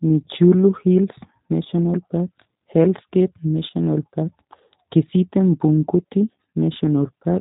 chyulu hills national park, Hell's gate national park ,kisite bukute national park,